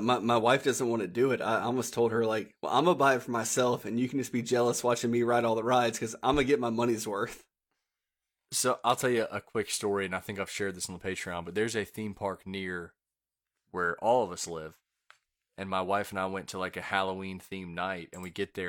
my, my wife doesn't want to do it. I almost told her like, well, I'm gonna buy it for myself, and you can just be jealous watching me ride all the rides because I'm gonna get my money's worth. So I'll tell you a quick story, and I think I've shared this on the Patreon, but there's a theme park near where all of us live. And my wife and I went to like a Halloween themed night, and we get there,